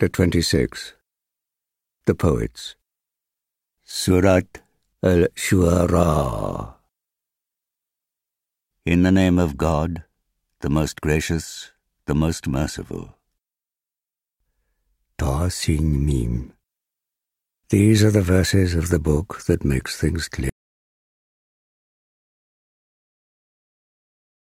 26 The Poets Surat al Shuara In the name of God, the most gracious, the most merciful. Ta Sin Mim. These are the verses of the book that makes things clear.